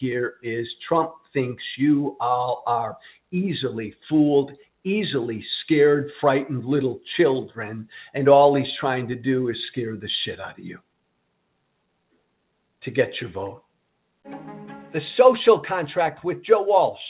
here is Trump thinks you all are easily fooled, easily scared, frightened little children, and all he's trying to do is scare the shit out of you to get your vote. The Social Contract with Joe Walsh